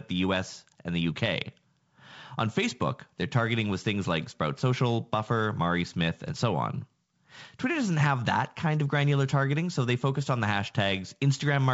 the US, and the UK. On Facebook, their targeting was things like Sprout Social, Buffer, Mari Smith, and so on. Twitter doesn't have that kind of granular targeting, so they focused on the hashtags Instagram